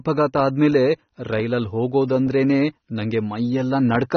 ಅಪಘಾತ ಆದ್ಮೇಲೆ ರೈಲಲ್ ಹೋಗೋದಂದ್ರೇನೇ ನಂಗೆ ಮೈಯೆಲ್ಲ ನಡ್ಕ